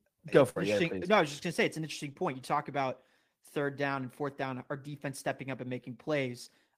Go for it. Yeah, no, I was just gonna say it's an interesting point. You talk about third down and fourth down, our defense stepping up and making plays.